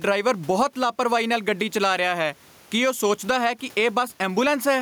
Driver ਬਹੁਤ ਲਾਹਪ੍ਰਵਾਹੀ ਨਾਲ ਗੱਡੀ ਚਲਾ ਰਿਹਾ ਹੈ। ਕੀ ਉਹ ਸੋਚਦਾ ਹੈ ਕਿ ਇਹ ਬੱਸ ਐਂਬੂਲੈਂਸ ਹੈ?